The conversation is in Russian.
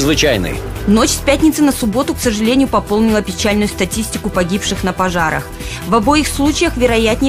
чрезвычайный. Ночь с пятницы на субботу, к сожалению, пополнила печальную статистику погибших на пожарах. В обоих случаях, вероятнее